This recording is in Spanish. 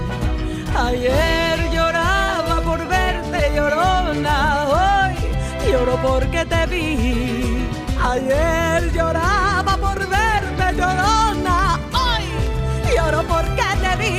Ayer lloraba por verte llorona, hoy lloro porque te vi. Ayer lloraba por verte llorona, hoy lloro porque te